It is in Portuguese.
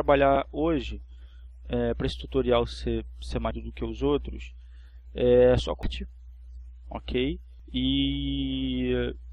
trabalhar hoje, é, para esse tutorial ser, ser mais do que os outros, é, só com parte, ok? E